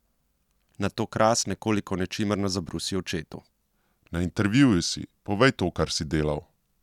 Nato Kras nekoliko nečimrno zabrusi očetu: "Na intervjuju si, povej to, kar si delal!